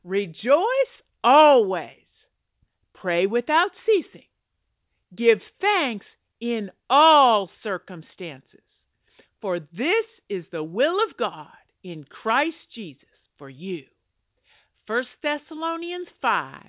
Rejoice always. Pray without ceasing. Give thanks in all circumstances, for this is the will of God in Christ Jesus for you. 1 Thessalonians 5